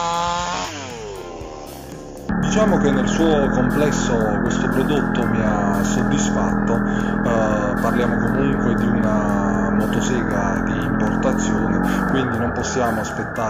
Diciamo che nel suo complesso questo prodotto mi ha soddisfatto, uh, parliamo comunque di una motosega di importazione quindi non possiamo aspettarci